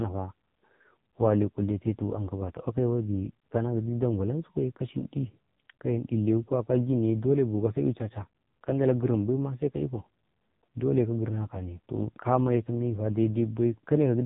na fa, ku wali ku le te tu anga kwa ke wadii ka na wadi wadi don kwalan su ka yee, ka shinɗi, ka shinɗi, lewu kuwu wa, ka gi Nni yee, doleka yee ca-caa kan dala girimma sai kai yu kau, dole kagirm a ka Nni, toh ka ma yee ta mai ma dai-dai bay, ka ne ka gidi